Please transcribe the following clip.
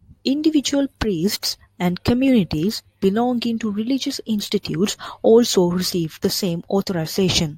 Individual priests and communities belonging to religious institutes also received the same authorization.